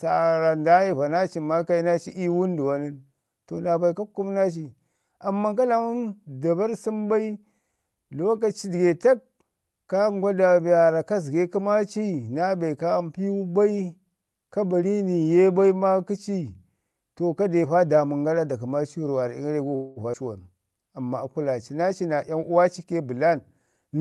sa waarra nda ivo naa ci maa kayi naa ci ii wənduwanən, to naa bai ko kkumi naa ci. Amman ka dlami dabarr sən bai lokaci getak kaa ngwa ndaawa waarra kazəga ii kəma ci, naa be kaa mpi wu bai ka bari nən ye bai man kəci to ko de pu daamən gara da kəma aa rrəɗin gara ii gumva ci wan amman a kwaci naa ci naa yan uwa ci ke bəlan,